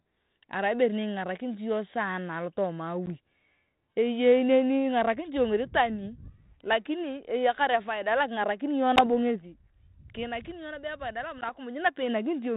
arai ibere nikangarakinit iyong sana alootoma awi eyei ingarakinit iyong ngethi itani lakini eyakar efaida lo kingarakini iyong nabo ngethi kiinakini iyong nabo efaida alotooma akimuj nabo napei